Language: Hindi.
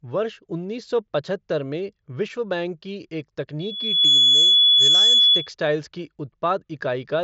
वर्ष उन्नीस सौ पचहत्तर में विश्व बैंक की एक तकनीकी टीम ने रिलायंस टेक्सटाइल्स की उत्पाद इकाई का